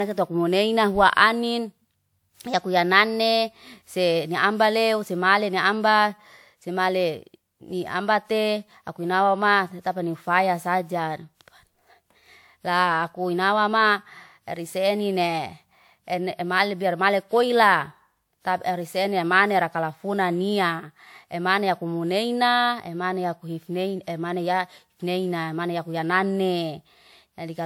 setu, akumu neina hua anin, yaku yak nane, se ni ambale usemale ni ambal. Usemale ni ambal te, akuinawa ma, utafani ufaya sajaa. La akui nawama riseni ne, en mali, biar male koila, tap en risene en mani rakalafuna nia. En mane akumu neini, en mane akuhif nei em mana ya ifneina. Em mana ya nani, jadi